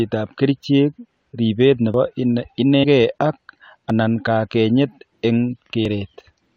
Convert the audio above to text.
kerichek, ribet nebo inegee ak/anan kakenyet eng' keret.